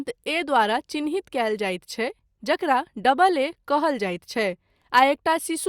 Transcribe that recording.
ए द्वारा चिह्नित कायल जाइत छै, जकरा डबल ए कहल जाइत छै, आ एकटा